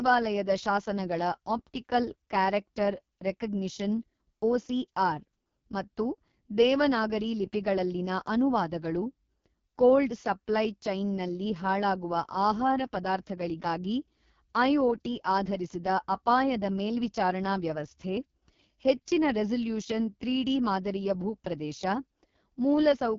ದೇವಾಲಯದ ಶಾಸನಗಳ optical character recognition OCR ಮತ್ತು ದೇವನಾಗರಿ ಲಿಪಿಗಳಲ್ಲಿನ ಅನುವಾದಗಳು, ಕೋಲ್ಡ್ ಸಪ್ಲೈ ಚೈನ್ನಲ್ಲಿ ಹಾಳಾಗುವ ಆಹಾರ ಪದಾರ್ಥಗಳಿಗಾಗಿ ಐಒಟಿ ಆಧರಿಸಿದ ಅಪಾಯದ ಮೇಲ್ವಿಚಾರಣಾ ವ್ಯವಸ್ಥೆ, ಹೆಚ್ಚಿನ ರೆಸಲ್ಯೂಶನ್ 3ಡಿ ಮಾದರಿಯ ಭೂಪ್ರದೇಶ, ಮೂಲಸೌಕರ್ಯ